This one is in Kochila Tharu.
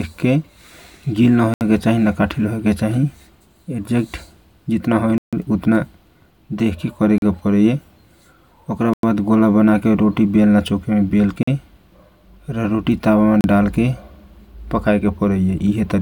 के न गिल होएके नकाठील होएके चाही याक्जेक्ट जितना होई उतना देख के करेके पाईए ओकरा बद गोला बनाके रोटी बेलना चौकी में बेल के आ रोटी तावा में डाल के रोटी पकाए के प पराइए